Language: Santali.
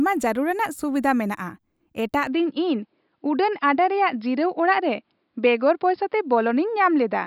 ᱡᱟᱹᱨᱩᱲᱟᱱᱟᱜ ᱥᱩᱵᱤᱫᱷᱟ ᱢᱮᱱᱟᱜᱼᱟ ᱾ ᱮᱴᱟᱜ ᱫᱤᱱ ᱤᱧ ᱩᱰᱟᱹᱱ ᱟᱰᱟ ᱨᱮᱭᱟᱜ ᱡᱤᱨᱟᱹᱣ ᱚᱲᱟᱜ ᱨᱮ ᱵᱮᱜᱚᱨ ᱯᱚᱭᱥᱟᱛᱮ ᱵᱚᱞᱚᱱᱤᱧ ᱧᱟᱢ ᱞᱮᱫᱟ